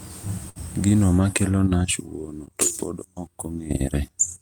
Gino makelo NASH wuono to pod okong'ere